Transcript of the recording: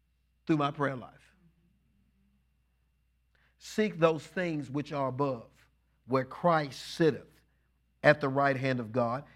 through my prayer life. Seek those things which are above, where Christ sitteth at the right hand of God,